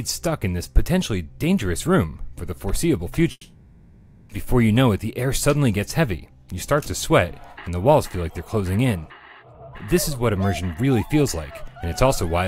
stuck in this potentially dangerous room for the foreseeable future. before you know it, the air suddenly gets heavy, you start to sweat, and the walls feel like they're closing in. This is what immersion really feels like, and it's also why I